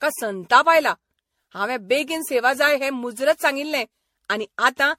संताप आयला. हांवें बेगीन सेवा जाय हें मुजरत सांगिल्लें, आनी आतां